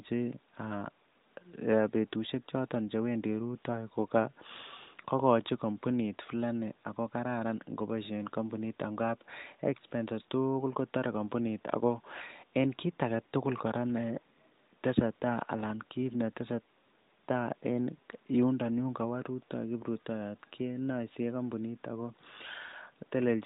aah betusiek choton chewendi rutoi kokoikochi kampunit fulani ako kararan angoboisien kampuni ngap expenses tuugul kotore kampunit akoo en kit agetugul kora netese tai alan kit netese taa en yundon yungowo rutoi kiprutoiyot kenaisie kampunit akoo telelchin